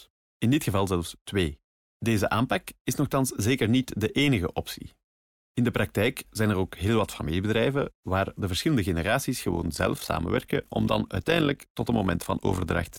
In dit geval zelfs twee. Deze aanpak is nogthans zeker niet de enige optie. In de praktijk zijn er ook heel wat familiebedrijven waar de verschillende generaties gewoon zelf samenwerken om dan uiteindelijk tot een moment van overdracht